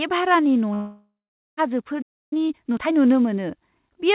भारानि हाजोफोरनि नुथाय नुनो मोनो। बेयो